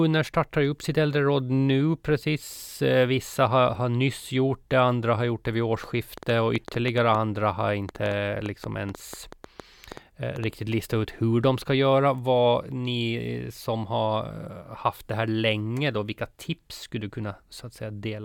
startar upp sitt äldreråd nu precis. Eh, vissa har, har nyss gjort det, andra har gjort det vid årsskiftet och ytterligare andra har inte eh, liksom ens eh, riktigt listat ut hur de ska göra. Vad ni som har haft det här länge då, vilka tips skulle du kunna så att säga dela